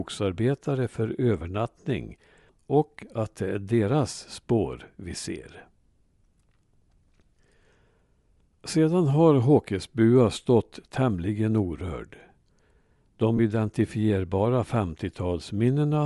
skogsarbetare för övernattning och att det är deras spår vi ser. Sedan har Håkesbua stått tämligen orörd. De identifierbara 50-talsminnena